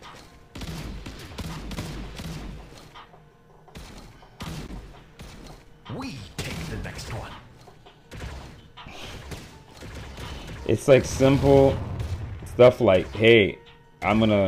it's like simple stuff like, hey, I'm gonna